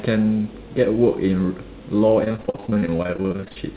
can get work in law enforcement and whatever shit